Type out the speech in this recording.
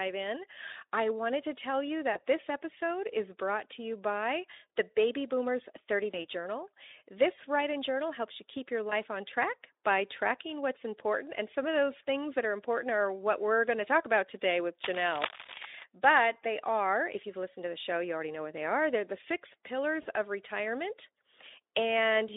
dive in, I wanted to tell you that this episode is brought to you by the Baby Boomers 30 Journal. This write in journal helps you keep your life on track by tracking what's important. And some of those things that are important are what we're going to talk about today with Janelle. But they are, if you've listened to the show, you already know what they are. They're the six pillars of retirement. And you